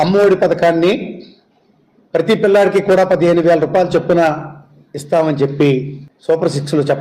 అమ్మఒడి పథకాన్ని ప్రతి పిల్లాడికి కూడా పదిహేను వేల రూపాయలు చొప్పున ఇస్తామని చెప్పి సూపర్ సిక్స్లో